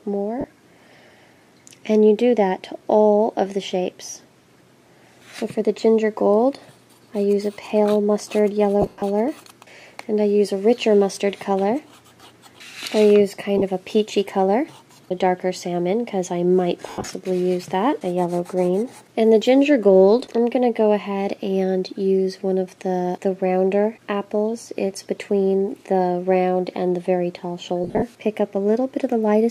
more. And you do that to all of the shapes. So for the ginger gold, I use a pale mustard yellow color, and I use a richer mustard color. I use kind of a peachy color, a darker salmon because I might possibly use that, a yellow green. And the ginger gold, I'm going to go ahead and use one of the, the rounder apples. It's between the round and the very tall shoulder. Pick up a little bit of the lightest